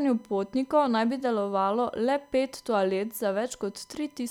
potnikov naj bi delovalo le pet toalet za več kot tri